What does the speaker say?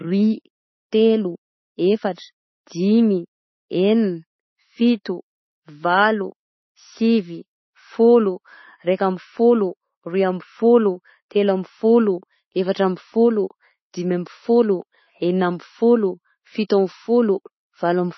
roy, telo, efatra, dimy, enina, fito, valo, sivy, folo, raika amby folo, roy amby folo, telo amby folo, efatra amby folo, dimy amby folo, enina amby folo, fito amby folo, valo amby